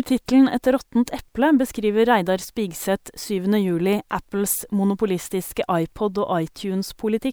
tittelen "Et råttent eple" beskriver Reidar Spigseth 7. juli Apples monopolistiske iPod- og iTunes-politikk.